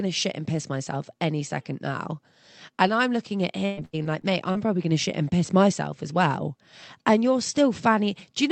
to shit and piss myself any second now. And I'm looking at him being like, mate, I'm probably going to shit and piss myself as well. And you're still fanny. Do you